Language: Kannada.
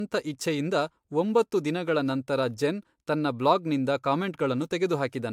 ಸ್ವಂತ ಇಚ್ಛೆಯಿಂದ ಒಂಬತ್ತು ದಿನಗಳ ನಂತರ ಜೆನ್ ತನ್ನ ಬ್ಲಾಗ್ನಿಂದ ಕಾಮೆಂಟ್ಗಳನ್ನು ತೆಗೆದುಹಾಕಿದನು.